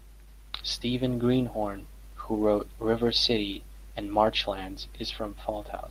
Stephen Greenhorn, who wrote "River City" and "Marchlands", is from Fauldhouse.